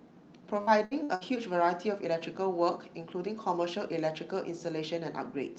providing A huge variety of electrical work including commercial electrical installation and upgrades